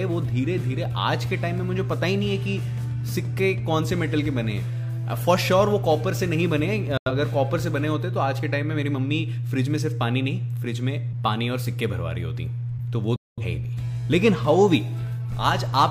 वो धीरे धीरे आज के टाइम में मुझे पता ही नहीं है कि सिक्के कौन से मेटल के बने हैं फॉर श्योर वो कॉपर से नहीं बने अगर कॉपर से बने होते तो आज के टाइम में मेरी मम्मी फ्रिज में सिर्फ पानी नहीं फ्रिज में पानी और सिक्के भरवा रही होती तो वो है ही नहीं लेकिन हाउ भी आज